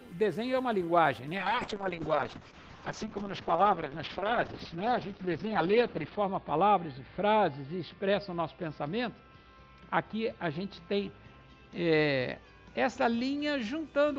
desenho é uma linguagem, né? a arte é uma linguagem. Assim como nas palavras, nas frases, né? a gente desenha a letra e forma palavras e frases e expressa o nosso pensamento. Aqui a gente tem é, essa linha juntando